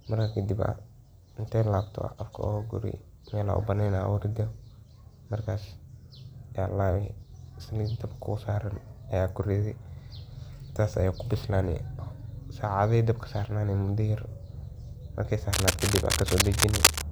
iyo qalabka